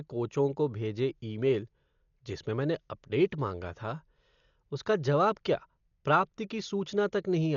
कोचों को भेजे ईमेल, जिस में मैंने अपडेट माँगा था, उसका जवाब क्या, प्राप्ति की सूचना तक नहीं